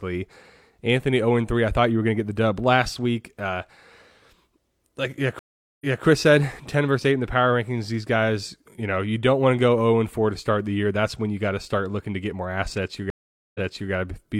Anthony 0 and 3. I thought you were going to get the dub last week. Uh, like yeah, Chris said, 10 versus 8 in the power rankings. These guys you know, you don't want to go 0 and 4 to start the year. That's when you got to start looking to get more assets. You got to be